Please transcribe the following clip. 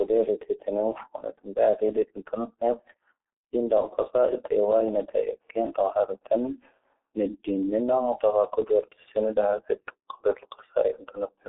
ⵜⴰⵀ ⴼⴰⴷⵉⴻⵏ ⵍⴰⵏⴰ